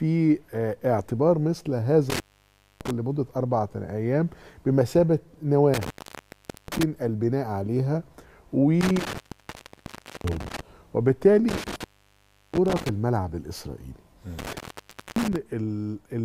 في آه، اعتبار مثل هذا لمدة أربعة أيام بمثابة نواة البناء عليها وتمديد وبالتالي الملعب الإسرائيلي